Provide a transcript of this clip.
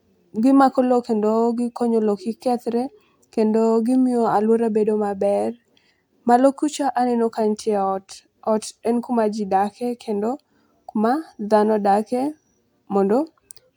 gimako lowo kendo gikonye lowo kik kethre kendo gimiyo aluora bedo maler. Malow kucho aneno ka ntie ot ot en kuma jii dake kendo en kuma dhano dake mondo